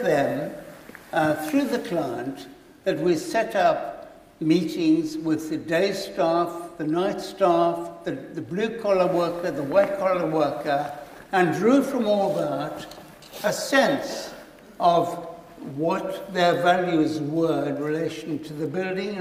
them, uh, through the client, that we set up meetings with the day staff, the night staff, the, the blue collar worker, the white collar worker, and drew from all that a sense of what their values were in relation to the building, in